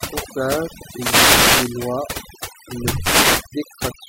fonçage, une venue d'eau noie le puits d'extraction.